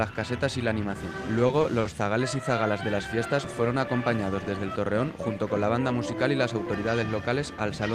las casetas y la animación. Luego, los zagales y zagalas de las fiestas fueron acompañados desde el Torreón junto con la banda musical y las autoridades locales al Salón